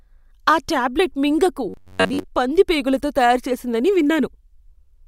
ఆ టాబ్లెట్ మింగకు. అది పంది పేగులతో తయారు చేసిందని విన్నాను.